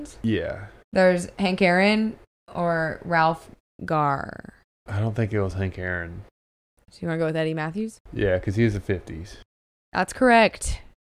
Yeah. There's Hank Aaron or Ralph Garr. I don't think it was Hank Aaron. So you want to go with Eddie Mathews? Yeah, because he's the 50s. That's correct.